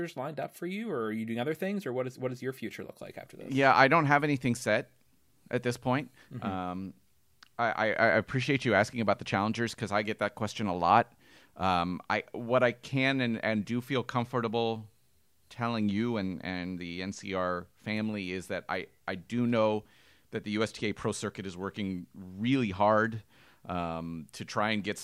lined up for you, or are you doing other things, or what is what does your future look like after this? Yeah, I don't have anything set at this point. Mm-hmm. Um, I, I appreciate you asking about the challengers because I get that question a lot. Um, I what I can and, and do feel comfortable telling you and, and the NCR family is that I, I do know that the USTA Pro Circuit is working really hard um, to try and get